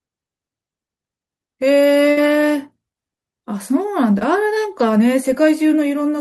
い。へえ、あ、そうなんだ。あれなんかね、世界中のいろんな